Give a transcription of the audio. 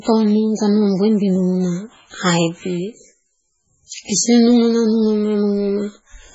tonim, toniun o boen bi nung nona ahiki. I sih nung nona, nung nona, nung nona,